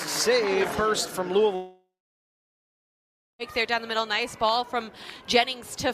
save first from Louisville break there down the middle. Nice ball from Jennings to